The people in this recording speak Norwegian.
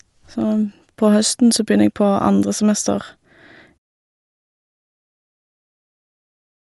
Så, på høsten så begynner jeg på andre semester